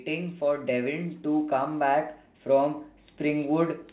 waiting For Devin to Come Back from Springwood